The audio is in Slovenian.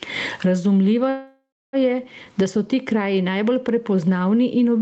Razumljivo je, da so ti kraji najbolj prepoznavni in